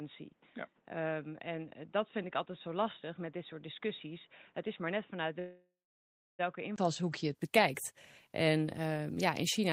Ja. Ehm, en dat vind ik altijd zo lastig met dit soort discussies. Het is maar net vanuit welke invalshoek je het bekijkt. En ehm, ja, in China